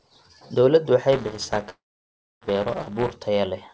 Dawladdu waxay bixisa beero abuur tayo leh.